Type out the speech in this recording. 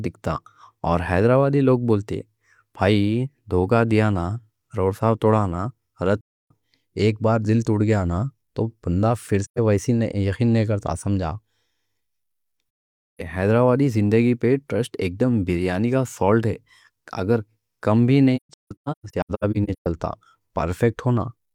دکھتا۔ اور حیدرآبادی لوگ بولتے: بھائی، دھوکا دیا نا، روڈ ساو توڑا نا، رت ایک بار دل توڑ گیا نا تو بندہ پھر ویسی یقین نہیں کرتا، سمجھا؟ حیدرآبادی زندگی پہ ٹرسٹ ایک دم بریانی کا سالٹ ہے، اگر کم بھی نہیں چلتا، زیادہ بھی نہیں چلتا، پرفیکٹ ہونا۔